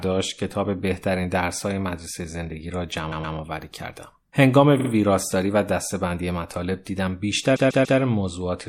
برداشت کتاب بهترین های مدرسه زندگی را جمع وری کردم. هنگام ویراستاری و دستبندی مطالب دیدم بیشتر موضوعاتی